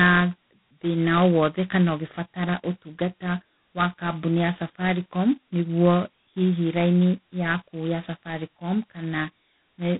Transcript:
na thĩna wothe kana ũngĩbatara ũtungata wa kambuni ya Safaricom nĩguo hihi raini yaku ya Safaricom kana